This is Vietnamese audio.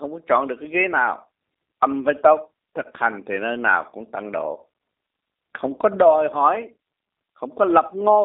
không có chọn được cái ghế nào. Tâm phải tốt, thực hành thì nơi nào cũng tận độ. Không có đòi hỏi, không có lập ngôi,